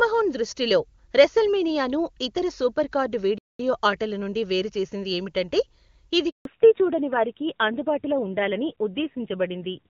McMahon దృష్టిలో, రెసల్మేనియాను ఇతర సూపర్ కార్డు వీడియో ఆటలు నుండి వేరు చేసింది ఏమిటంటే, ఇది కుస్తీ చూడని వారికి అందుబాటులో ఉండాలని ఉద్దేశించబడింది.